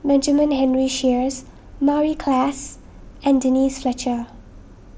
Benjamin Henry Sheares Mary Klass and Denise Fletcher